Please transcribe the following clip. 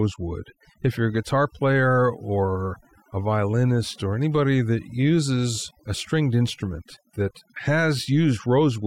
rosewood. If you're a guitar player or a violinist or anybody that uses a stringed instrument that has used rosewood